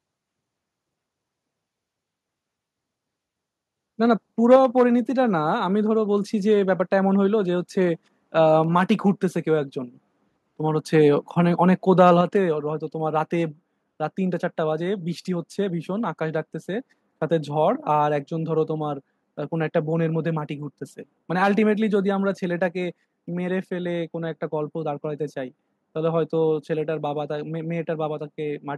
না না পুরো পরিণতিটা না আমি ধরো বলছি যে ব্যাপারটা এমন হইলো যে হচ্ছে আহ মাটি খুঁড়তেছে কেউ একজন তোমার হচ্ছে ওখানে অনেক কোদাল হাতে ওর হয়তো তোমার রাতে রাত তিনটা চারটা বাজে বৃষ্টি হচ্ছে ভীষণ আকাশ ডাকতেছে সাথে ঝড় আর একজন ধরো তোমার আহ, কোনো একটা বনের মধ্যে মাটি ঘুরতেছে মানে আলটিমেটলি যদি আমরা ছেলেটাকে মেরে ফেলে কোনো একটা গল্প দাঁড় করাইতে চাই তাহলে হয়তো ছেলেটার বাবা তা মে- মেয়েটার বাবা তাকে